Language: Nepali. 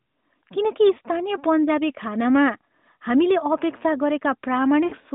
किन कि स्थानीय पन्जाबी खानामा हामीले अपेक्षा गरेका प्रामाणिक